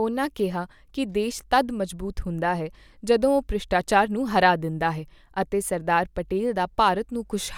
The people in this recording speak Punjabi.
ਉਨ੍ਹਾਂ ਕਿਹਾ ਕੀ ਦੇਸ਼ ਤਦ ਮਜ਼ਬੂਤ ਹੁੰਦਾ ਹੈ, ਜਦੋਂ ਉਹ ਭ੍ਰਿਸ਼ਟਾਚਾਰ ਨੂੰ ਹਰਾ ਦਿੰਦਾ ਹੈ ਅਤੇ ਸਰਦਾਰ ਪਟੇਲ ਦਾ ਭਾਰਤ ਨੂੰ ਖ਼ੁਸ਼ਹਾਲ